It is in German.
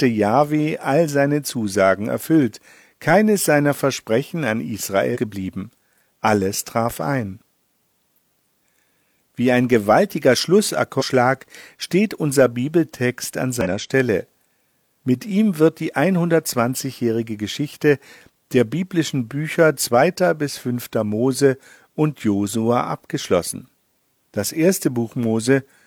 Yahweh all seine Zusagen erfüllt, keines seiner Versprechen an Israel ausgeblieben, alles traf ein. Wie ein gewaltiger Schlussakkord Paukenschlag steht unser Bibeltext an seiner Stelle. Mit ihm wird die 120-jährige Geschichte der biblischen Bücher 2. bis 5. Mose und Josua abgeschlossen. Das erste Buch Mose